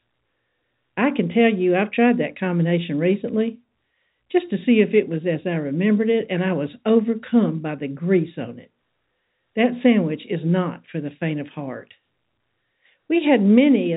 I can tell you I've tried that combination recently, just to see if it was as I remembered it, and I was overcome by the grease on it. That sandwich is not for the faint of heart. We had many